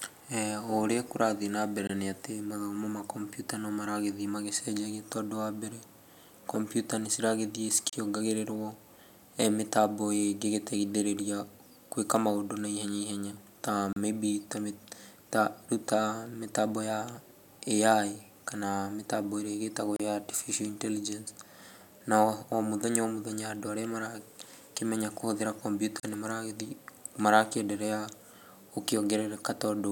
O ũrĩa kũrathiĩ na mbere nĩ ati mathomo ma computer no maragĩthiĩ magĩcenjagia tondũ wa mbere, computer nĩ ciragĩthiĩ cikĩongagĩrĩrwo mĩtambo ingĩgĩteithĩrĩria gwĩka maũndũ na ihenya ihenya. Ta maybe rĩu ta mĩtambo ya AI, kana mĩtambo ĩrĩa ĩgĩtagwo ya Artifical Intelligence. Na o mũthenya o mũthenya andũ arĩa marakĩmenya kũhũthĩra computer nĩ maragĩthiĩ, marakĩenderea gũkĩongerereka tondũ